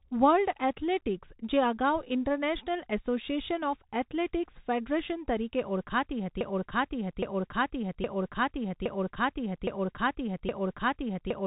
world Athletics, જે અગાઉ International Association of Athletics Federation તરીકે ઓળખાતી હતી,